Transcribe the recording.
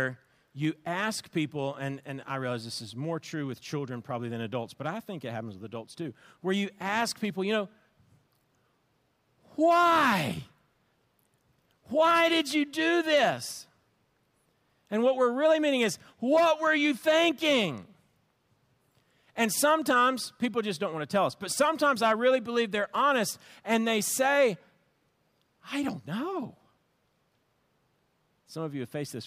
you ask people, and, and I realize this is more true with children probably than adults, but I think it happens with adults too, where you ask people, you know, why? Why did you do this? And what we're really meaning is, what were you thinking? And sometimes people just don't want to tell us, but sometimes I really believe they're honest and they say, I don't know. Some of you have faced this